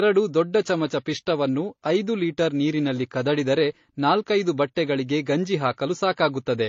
ಎರಡು ದೊಡ್ಡ ಚಮಚ ಪಿಷ್ಟವನ್ನು, ಐದು ಲೀಟರ್ ನೀರಿನಲ್ಲಿ ಕದಡಿದರೆ, ನಾಲ್ಕೈದು ಬಟ್ಟೆಗಳಿಗೆ ಗಂಜಿಹಾಕಲು ಸಾಕಾಗುತ್ತದೆ.